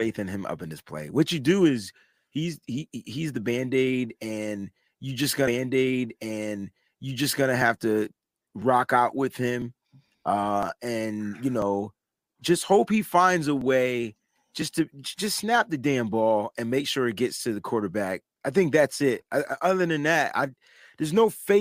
faith in him up in his play. What you do is he's he he's the band-aid and you're just going to have to rock out with him uh and you know just hope he finds a way just to just snap the damn ball and make sure it gets to the quarterback. I think that's it. I, other than that, I there's no faith